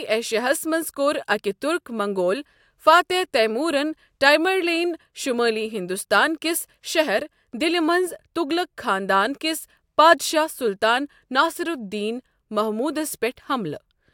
ایشیاہس منٛز کوٚر أکۍ تُرک منٛگول فاتح تیمورن ٹیمرلین شمٲلی ہندوستان کِس شہر دِلہِ منٛز تُغلَق خاندان کِس پادشاہ سُلطان ناصر الدین محموٗدس پٮ۪ٹھ حملہٕ۔